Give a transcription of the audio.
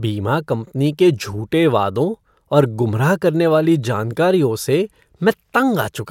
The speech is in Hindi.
बीमा कंपनी के झूठे वादों और गुमराह करने वाली जानकारियों से मैं तंग आ चुका